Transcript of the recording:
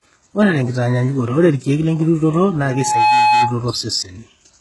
ore tenkitanyaanyukoto, ore irkeek le lenkirutoto naa keisaidia enkirutoto osesen.